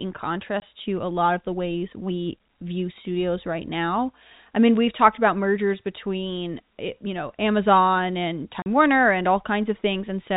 in contrast to a lot of the ways we view studios right now. I mean, we've talked about mergers between, eh, you know, Amazon and Time Warner and all kinds of things and